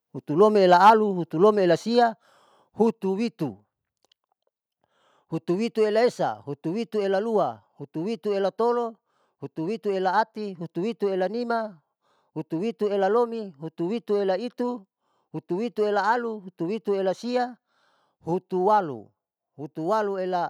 Hutulomiela alu, hutulomiela sia, hutuitu, hutuituela esa, hutuituela lua, hutuituela tolo, hutuituela ati, hutuituela nima, hutuituela lomi, hutuituela itu, hutuituela alu, hutuituela sia, hutualu, hutualuela,